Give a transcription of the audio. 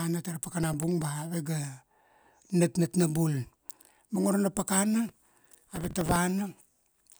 tana tara pakana bung ba avega, natnatnabul. Mongoro na pakana, aveta vana,